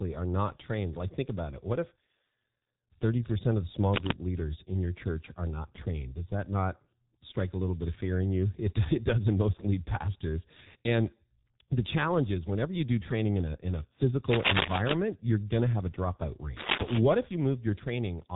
are not trained. Like, think about it. What if 30% of the small group leaders in your church are not trained. Does that not strike a little bit of fear in you? It, it does in most lead pastors. And the challenge is whenever you do training in a, in a physical environment, you're going to have a dropout rate. But what if you moved your training